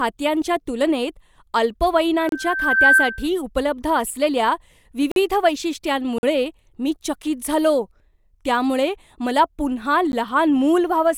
खात्यांच्या तुलनेत अल्पवयीनांच्या खात्यासाठी उपलब्ध असलेल्या विविध वैशिष्ट्यांमुळे मी चकित झालो. त्यामुळे मला पुन्हा लहान मूल व्हावंसं